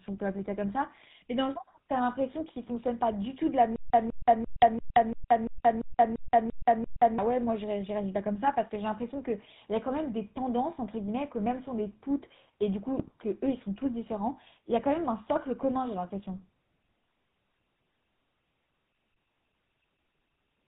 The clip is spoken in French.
si on peut appeler ça comme ça. Mais dans le sens où t'as l'impression qu'ils fonctionnent pas du tout de la même bah ouais, moi, je, ré- je réagis pas comme ça parce que j'ai l'impression que il y a quand même des tendances entre guillemets que même si on est toutes et du coup que eux, ils sont tous différents, il y a quand même un socle commun, j'ai l'impression.